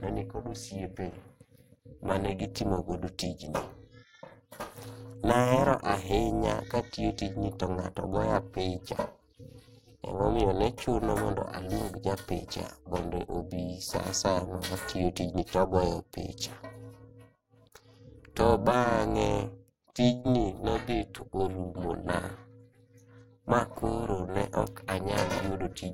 ne nikod osiepe mane gitomogodo tijni. Nahero ahinya katiyo tijni to ng'ato goya picha, emomiyo ne chuno mondo aluong ja picha mondo obi sa asaya ma watiyo tijni togoyo picha. To bang'e tijni nodhi to orumona, ma koro ne ok anyal yudo